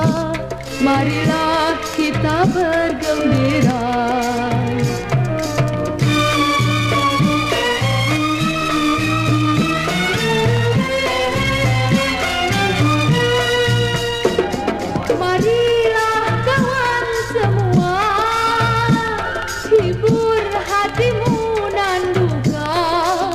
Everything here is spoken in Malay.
Marilah kita bergembira